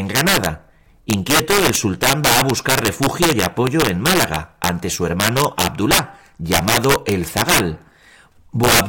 en Granada. Inquieto, el sultán va a buscar refugio y apoyo en Málaga, ante su hermano Abdullah, llamado el Zagal. Boabdil